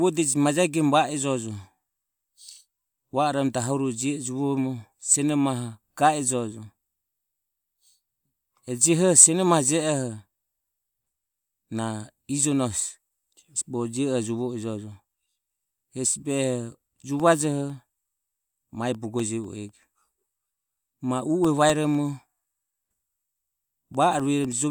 Uvodeje majae gemu va e jojo va oromo dahorure je e juvoromo sinomaho ga e jojo e jehoho sionomaho na ijonoho bogo je oho juvo ejo hesi behoho na juvajoho mae bogo jevo e go ma u e bajevo ego va o rueromo jove